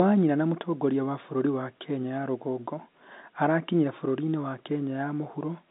wa nyina na mũtongoria wa bũrũri wa Kenya ya rũgongo, arakinyire bũrũri-nĩ wa Kenya ya mũhuro